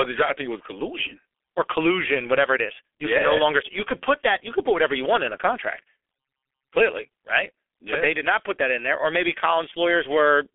wasn't. I think it was collusion or collusion, whatever it is. You yeah. can no longer. You could put that. You could put whatever you want in a contract. Clearly, right? Yeah. But they did not put that in there, or maybe Colin's lawyers were